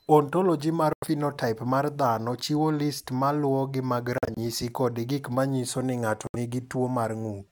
"Ontology mar phenotaip mar dhano chiwo list ma luwogi mag ranyisi kod gik ma nyiso ni ng’ato nigi tuwo mar ng’ut."